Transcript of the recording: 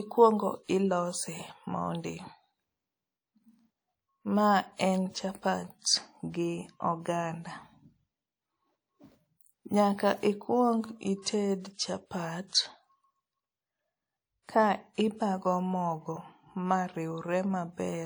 ikuongo ilose mondi, mae en chapat gi oganda, nyaka ikuong ited chapat ka ibago mogo mariwre maber,